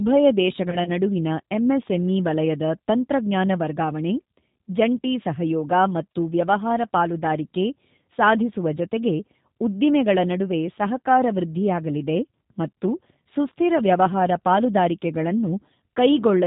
ಉಭಯ ದೇಶಗಳ ನಡುವಿನ ಎಂಎಸ್ಎಂಇ ವಲಯದಲ್ಲಿ ತಂತ್ರಜ್ಞಾನ ವರ್ಗಾವಣೆ, ಜಂಟಿ ಸಹಯೋಗ ಮತ್ತು ವ್ಯವಹಾರ ಪಾಲುದಾರಿಕೆ ಸಾಧಿಸುವ ಜೊತೆಗೆ ಉದ್ದಿಮೆಗಳ ನಡುವೆ ಸಹಕಾರ ವೃದ್ಧಿಯಾಗಲಿದೆ ಮತ್ತು ಸುಸ್ಥಿರ ವ್ಯವಹಾರ ಪಾಲುದಾರಿಕೆಗಳನ್ನು ಕೈಗೊಳ್ಳಲು